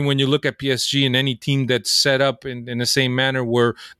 when you look at PSG and any team that's set up in, in the same manner, where